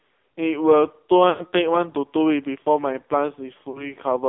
it will took take one to two week before my plants will fully recover